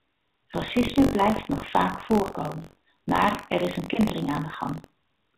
Racisme blijft nog vaak voorkomen, maar er is een kentering aan de gang.